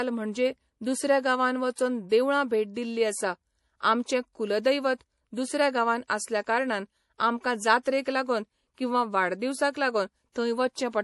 म्हणजे दुसऱ्या गांवान वचोन देवळां भेट दिल्ली आसा आमचे कुलदैवत दुसऱ्या गांवान आसल्या कारणान आमकां जात्रेक लागोन किंवा वाडदिवसाक लागोन थंय वयचें